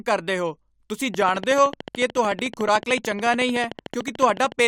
ਕਰਦੇ ਹੋ! ਤੁਸੀਂ ਜਾਣਦੇ ਹੋ ਕਿ ਇਹ ਤੁਹਾਡੀ ਖ਼ੁਰਾਕ ਲਈ ਚੰਗਾ ਨਹੀਂ ਹੈ ਕਿਉਂਕਿ ਤੁਹਾਡਾ ਪਹਿਲਾਂ